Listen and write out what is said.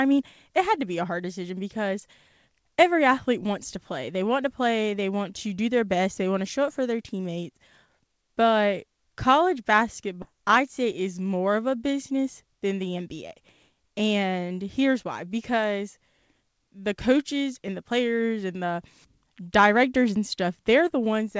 I mean, it had to be a hard decision because every athlete wants to play. They want to play, they want to do their best, they want to show up for their teammates. But college basketball, I'd say, is more of a business than the NBA. And here's why because the coaches and the players and the directors and stuff, they're the ones